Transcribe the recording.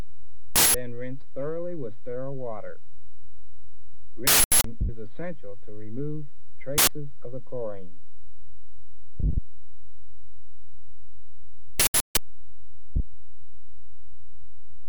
and then rinsed thoroughly with sterile water. Rinsing is essential to remove traces of the chlorine.